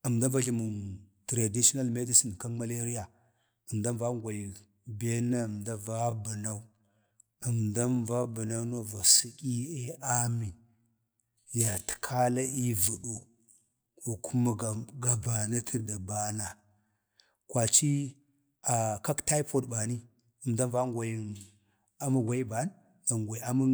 əmda va jiəmən tradition medicine kan maleriya əmda vangwayin benna əmda va bənau, əmdan za bənəna va sədyii amən, valkala ii vədau kwaci, a kak taipod bani əmda vangwaying amən gwaiban vangwaying amək